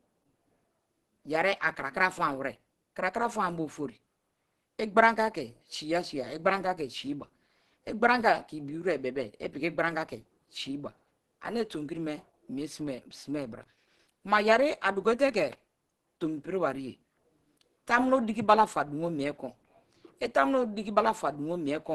yeri akra kra fama we̱re̱. Krakra famabo ofori i gbori anga ke̱ siya siya i gbori anga ke̱ siba igbori anga ke̱ ibiwere be̱be̱-e̱ ipiki gbor anga ke̱ si-iba. Ane̱ tomikir me̱ ke̱ mie̱ sime̱ sime̱ bara. Ma yeri adugote̱ke̱ tomipiriba riye tamunobe̱ diki fama dumo mie ko̱n. I tamuno̱be̱ diki bala fa dumo mie ko̱n